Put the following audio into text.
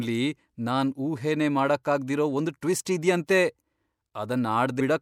ಗೇಮ್ಲಿ ನಾನ್ ಊಹೆನೇ ಮಾಡಕ್ಕಾಗ್ದಿರೋ ಒಂದ್ ಟ್ವಿಸ್ಟ್ ಇದ್ಯಂತೆ! ಅದನ್ ಆಡ್ದೆ ಬಿಡಕ್